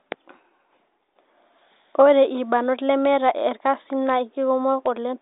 Ore irbanot lemeeta erkasin naa keikumok oleng